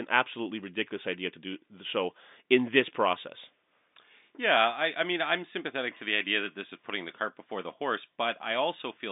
an absolutely ridiculous idea to do so in this process. Yeah, I, I mean, I'm sympathetic to the idea that this is putting the cart before the horse, but I also feel